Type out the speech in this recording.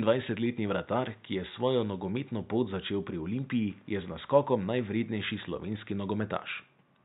Štiriindvajsetletni vratar, ki je svojo nogometno pot začel pri Olimpiji, je z naskokom najvrednejši slovenski nogometaš.